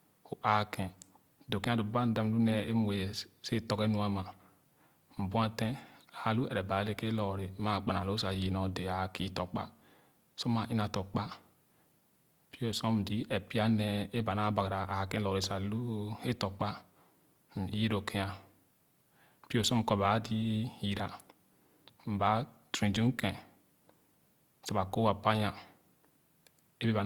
a aaken doo kèn a doo baba m da lo nee ē wɛɛ so wɛɛ tɔrge nu ama m buetèn áálu ɛrɛba a leke lɔɔre ma kpanaa loo sa yii nyo-dee āā kii tɔ̄kpa sor maa ina tɔ̄ kpa pie sor m zii ɛp pya nee ē ba naa bagara aakèn lɔɔre sa lu a tɔ̄kpa m yii lo kèn pie sor m kɔ baa zii yere mba tunizem kèn sa ba koo apamyan ē ba